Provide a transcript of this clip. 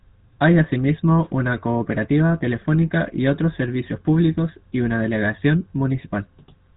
Hay asimismo una Cooperativa Telefónica y otros Servicios Públicos y una Delegación Municipal.